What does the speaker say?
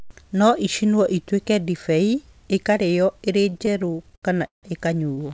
No ĩcinwo ĩtuĩke ndibei, ĩkarĩĩo ĩrĩ njerũ kana ĩkaiywo.